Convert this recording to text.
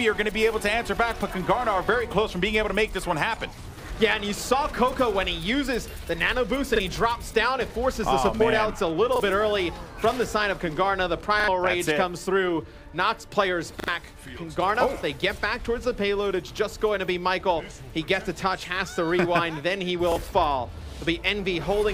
are going to be able to answer back, but Kungarna are very close from being able to make this one happen. Yeah, and you saw Cocco when he uses the nano boost and he drops down. It forces the oh, support man. outs a little bit early from the side of Kungarna. The Primal Rage comes through, knocks players back. Kungarna, oh. if they get back towards the payload, it's just going to be Michael. He gets a touch, has to rewind, then he will fall. It'll be Envy holding